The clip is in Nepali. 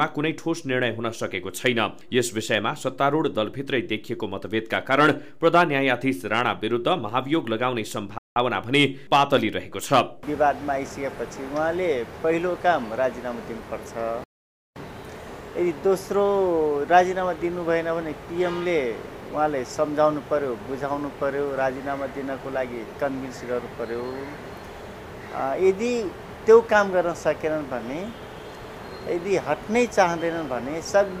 कुनै ठोस निर्णय हुन सकेको छैन यस विषयमा सत्तारूढ दलभित्रै देखिएको मतभेदका कारण प्रधान न्यायाधीश राणा विरुद्ध महाभियोग लगाउने सम्भावना भने पातली रहेको छ विवादमा आइसकेपछि उहाँले पहिलो काम राजीनामा दिनुपर्छ यदि दोस्रो राजीनामा दिनु भएन भने पिएमले उहाँले सम्झाउनु पऱ्यो बुझाउनु पऱ्यो राजीनामा दिनको लागि कन्भिन्स गर्नु पऱ्यो यदि त्यो काम गर्न सकेनन् भने यदि हट्नै चाहँदैनन् भने सकभर